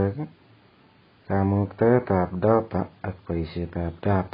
,kamuktaet ab data ak boishet ab data.